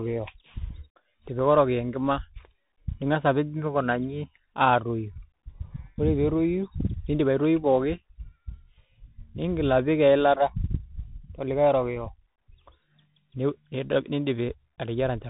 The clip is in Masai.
torokiyo itipika orokiyo enkima ning'asa apej mikuna nji aatoyu. Ore peetoyu nindip aitoyu pookin ning'il apik eilata olikai rokiyo niindip ateyiara